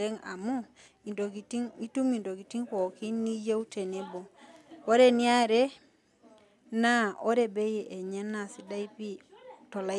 oleng amu, intokiting itum intokiting pookin niyieu tenebo. Ore eniare, naa ore bei enye naa esidai pi